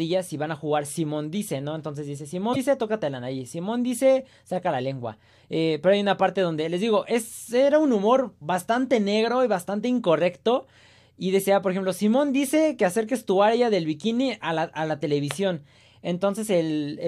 ardillas y van a jugar Simón dice, ¿no? Entonces dice, Simón dice, tócate la nariz, Simón dice, saca la lengua. Eh, pero hay una parte donde, les digo, es, era un humor bastante negro y bastante incorrecto. Y decía, por ejemplo, Simón dice que acerques tu área del bikini a la, televisión. Entonces el,